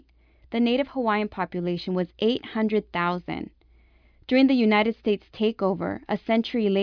the native Hawaiian population was 800,000. During the United States takeover, a century